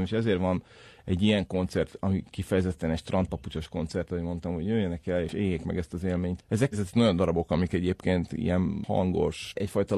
és ezért van egy ilyen koncert, ami kifejezetten egy strandpapucsos koncert, ahogy mondtam, hogy jöjjenek el és éljék meg ezt az élményt. Ezek kifejezetten olyan darabok, amik egyébként ilyen hangos, egyfajta